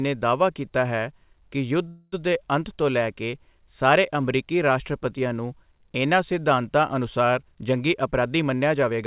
ਨੇ ਦਾਅਵਾ ਕੀਤਾ ਹੈ ਕਿ ਯੁੱਧ ਦੇ ਅੰਤ ਤੋਂ ਲੈ ਕੇ ਸਾਰੇ ਅਮਰੀਕੀ ਰਾਸ਼ਟਰਪਤੀਆਂ ਨੂੰ ਇਨ੍ਹਾਂ ਸਿਧਾਂਤਾਂ ਅਨੁਸਾਰ ਜੰਗੀ ਅਪਰਾਧੀ ਮੰਨਿਆ ਜਾਵੇਗਾ।